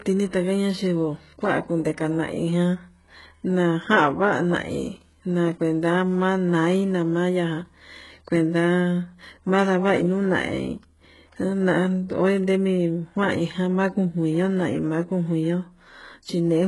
kuetini nakaxukaña yinguu kua kundeka naiján naján va'a nai nakuneta namai namaya kuanta nadavai nunai, unan unra ndemi jama kukuiña mai imaku nguiño, chinekana